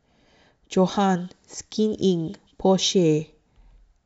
Johan Skin Inc Porsche